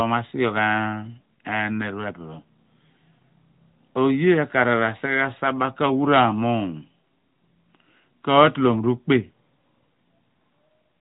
pho ma asigniogh ehnir pho epe pho oye akar ra sighe ghan siba ka awuraam muum ka atolomom rukpe